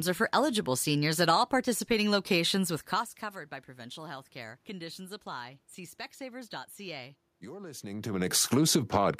are for eligible seniors at all participating locations with costs covered by provincial health care. Conditions apply. See specsavers.ca. You're listening to an exclusive podcast